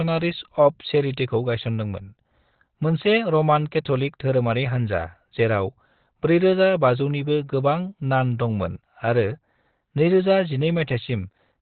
missionaries of चैरिटीखौ गायसनदोंमोन, मोनसे र'मान कैथ'लिक धोरोमारि हानजा जेराव 4,500 निबो गोबां नान दंमोन आरो 2012 मायथाइसिम